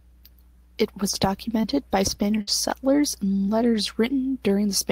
It was documented by Spanish settlers in letters written during the